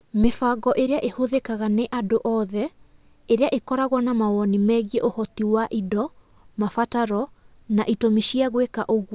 Mĩbango ĩrĩa ĩhũthĩkaga nĩ andũ othe ĩrĩa ĩkoragwo na mawoni megiĩ ũhoti wa indo, mabataro, na itũmi cia gwĩka ũguo